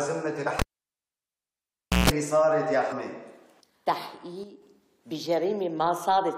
ذمة التحقيق اللي صارت يا حرمة تحقيق بجريمة ما صارت